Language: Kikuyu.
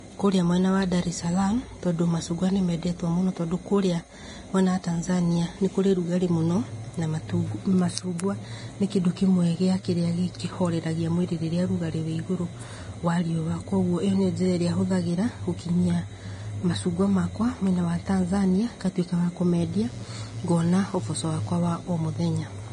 kũrĩa mwena wa Dar es Salaam tondũ machungwa nĩ mendetwo mũno, tondũ kũrĩa mwena wa Tanzania nĩ kũrĩ ũrugarĩ mũno na machungwa nĩ kũndũ kĩmwe gĩa kĩrĩa kĩhoreragia mwĩrĩ hĩndĩ ĩrĩa riũa rĩrĩ igũrũ wa riũa. Kwoguo ĩyo nĩyo njĩra ĩrĩa hũthagĩra gũkinyia machungwa makwa mwena wa Tanzania ngona ũboco wamwa wa o mũthenya.